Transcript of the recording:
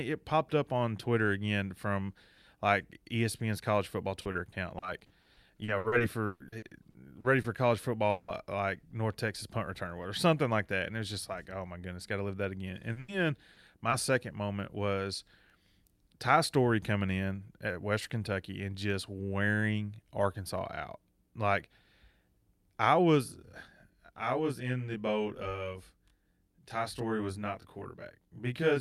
it popped up on twitter again from like espn's college football twitter account like you know ready for ready for college football like north texas punt return or something like that and it was just like oh my goodness gotta live that again and then my second moment was Ty Storey coming in at western kentucky and just wearing arkansas out like i was I was in the boat of Ty Storey was not the quarterback because if you